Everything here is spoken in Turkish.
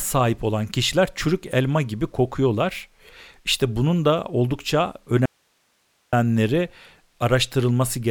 sahip olan kişiler çürük elma gibi kokuyorlar. İşte bunun da oldukça önemli nedenleri araştırılması